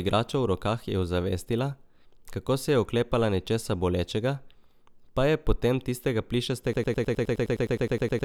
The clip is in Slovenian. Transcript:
igračo v rokah je ozavestila, kako se je oklepala nečesa bolečega, pa je potem tistega plišastega